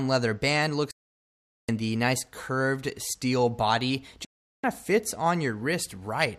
leather band looks and the nice curved steel body of fits on your wrist right.